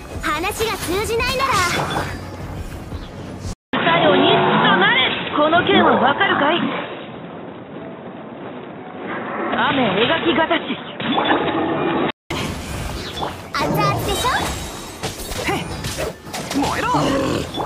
話が通じないなら歌よ錦となれこの剣はわかるかい雨描きがたし